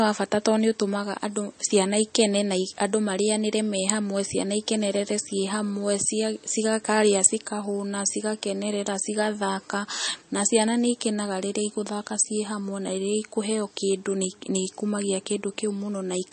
wa bata tondũ nĩ ũtũmaga andũ ciana ikene andũ marĩanĩre me hamwe, ciana ikenerere ci hamwe cikarĩa cikahuna, cigakenerera , cithagathaka na ciana nĩ ikenaga rĩrĩa cigũthaka ci hamwe na rĩrĩa ikũheo kĩndũ nĩikũma ikũmagia kĩndũ kĩũ mũno na